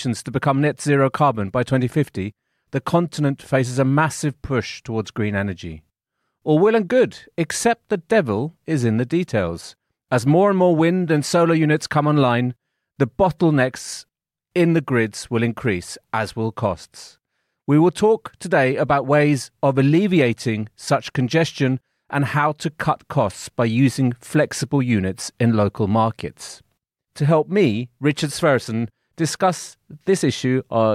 to become net zero carbon by 2050, the continent faces a massive push towards green energy. All well and good, except the devil is in the details. As more and more wind and solar units come online, the bottlenecks in the grids will increase, as will costs. We will talk today about ways of alleviating such congestion and how to cut costs by using flexible units in local markets. To help me, Richard Sverrisson, discuss this issue are